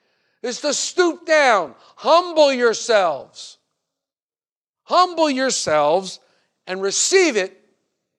is to stoop down, humble yourselves. Humble yourselves and receive it